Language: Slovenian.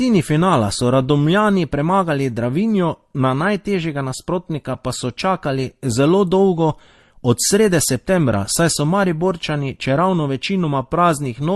finala so Radomljani premagali Dravinjo, na najtežjega nasprotnika pa so čakali zelo dolgo, od srede septembra, saj so Mariborčani, čeravno večinoma praznih nog,